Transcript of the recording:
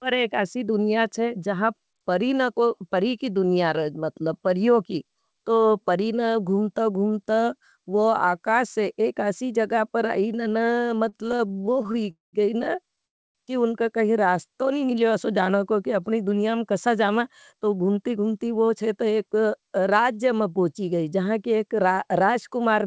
परे एक अशी दुनिया चे जहा परी नाको पड़ी की दुनिया रज। मतलब परियों की। तो परिणा घुमाता घूमता वो आकाश से एक ऐसी जगह पर आयी ना ना ना। मतलब वो हुई गई ना। की उनका कहीं रास्तो नी मिलियो सो जानो को। की अपनी दुनिया में कसा जावे। तो घूमती घूमती वो एक राज्य में पहुची गई। जहाँ की एक राजकुमार